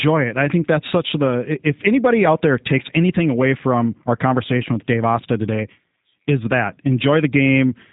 it. I think that's such the. If anybody out there takes anything away from our conversation with Dave Austad today, is that enjoy the game.